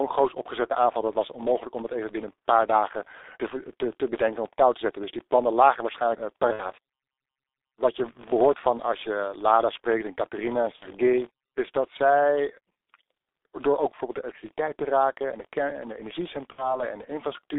groot opgezette aanval, dat was onmogelijk om dat even binnen een paar dagen te, te, te bedenken op touw te zetten. Dus die plannen lagen waarschijnlijk eh, paraat. Wat je hoort van als je Lada spreekt en Katerina en Sergei, is dat zij door ook bijvoorbeeld de elektriciteit te raken en de, kern, en de energiecentrale en de infrastructuur.